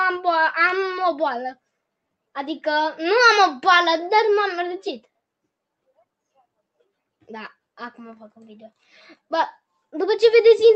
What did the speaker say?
am, am o boală. Adică nu am o boală, dar m-am răcit. Da, acum fac un video. Ba după ce vedeți,